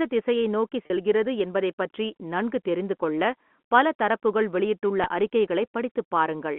எந்தத் திசையை நோக்கிச் செல்கிறது என்பதைப் பற்றி நன்கு தெரிந்துகொள்ள பல தரப்புகள் வெளியிட்டுள்ள அறிக்கைகளைப் படித்துப் பாருங்கள்.